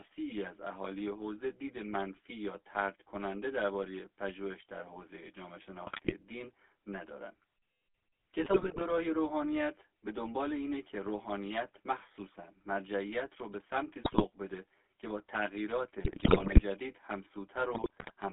وسیعی از اهالی حوزه دید منفی یا ترد کننده درباره پژوهش در حوزه جامعه شناختی دین ندارند کتاب دوراهی روحانیت به دنبال اینه که روحانیت مخصوصا مرجعیت رو به سمتی سوق بده که با تغییرات جهان جدید همسوتر و